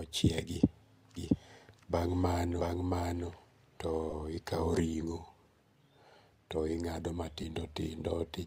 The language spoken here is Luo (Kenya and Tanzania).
ochiegi. Bang' mano to ikao ringó, to ingádo matindo tindo to